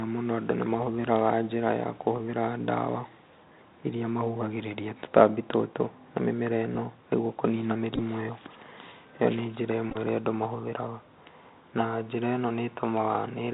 mũno andũ nĩ mahũthagĩra njĩra ya kũhũthĩra ndawa, iria mahuhagĩrĩria tũtambi tũtũ na mĩmera ĩno, nĩguo kũnina mĩrimũ ĩyo. Ĩyo nĩ njĩra ĩmwe ĩrĩa andũ mahũthagĩra, na njĩra ĩno nĩ ĩtũmaga, nĩ